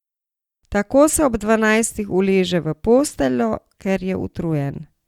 Tako se ob dvanajstih uleže v posteljo, ker je utrujen.